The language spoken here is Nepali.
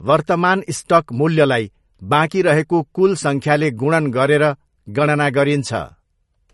वर्तमान स्टक मूल्यलाई बाँकी रहेको कुल सङ्ख्याले गुणन गरेर गणना गरिन्छ।